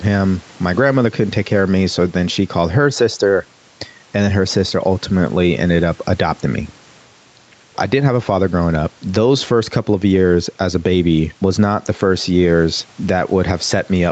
him. My grandmother couldn't take care of me. So then she called her sister, and then her sister ultimately ended up adopting me. I didn't have a father growing up. Those first couple of years as a baby was not the first years that would have set me up